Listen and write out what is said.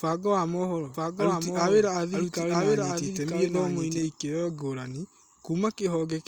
Mũbango wa mohoro, aruti a wĩra a thirikari na anyiti iteme gĩthomo-inĩ ikĩroinĩ ngũrani. kuuma kĩhonge